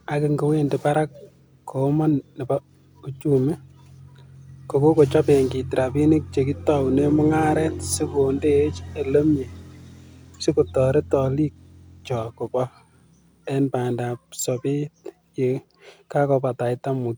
"Ak ingowendi barak komoon nebo uchumi, kokochob benkit rabinik chekitounen mung'aret sikondeech elemie sikotoret oliikchok koba en bandab sobet ye kakobataita